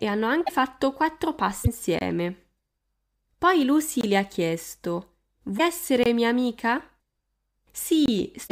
e hanno anche fatto quattro passi insieme. Poi Lucy le ha chiesto Vuoi essere mia amica? Sì, sto